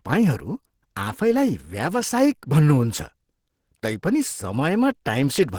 तपाईँहरू आफैँलाई व्यावसायिक भन्नुहुन्छ तैपनि समयमा टाइमसिट